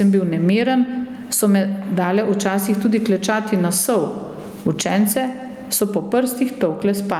bil nemiren, so me dale včasih tudi klečati na sol, učence so po prstih tolkle s